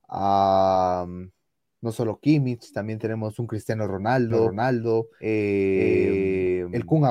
no solo Kimmich, también tenemos un Cristiano Ronaldo, em, el Kun